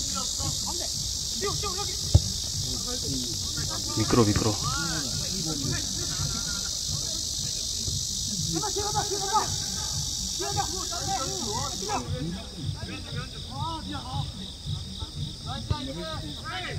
미끄러 미끄러